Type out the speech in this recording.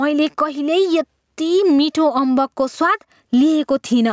मैले कहिल्यै यति मिठो अम्बकको स्वाद लिएको थिइनँ!